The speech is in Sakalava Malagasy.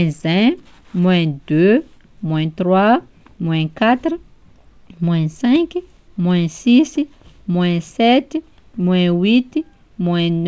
un, moins deux, moins trois, moins quatre, moins cinq, moins six, moins septy, moins huity, moins